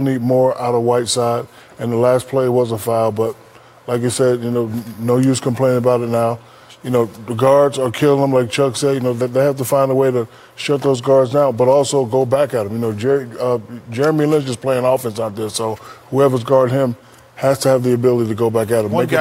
need more out of Whiteside, and the last play was a foul. But like you said, you know, no use complaining about it now. You know, the guards are killing them, like Chuck said. You know, they, they have to find a way to shut those guards down, but also go back at them. You know, Jerry, uh, Jeremy Lin is playing offense out there, so whoever's guarding him has to have the ability to go back out and one make guy,